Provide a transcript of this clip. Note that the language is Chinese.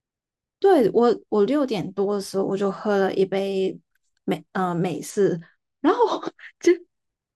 对，我，我六点多的时候我就喝了一杯美呃美式，然后结